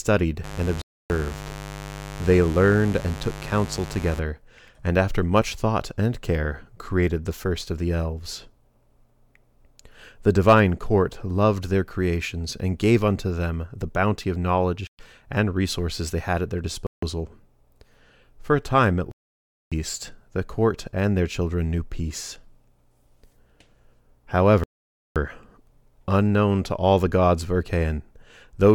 studied and observed. They learned and took counsel together, and after much thought and care, created the first of the elves. The divine court loved their creations and gave unto them the bounty of knowledge and resources they had at their disposal. For a time, at least, the court and their children knew peace. However, unknown to all the gods of Urcaen, those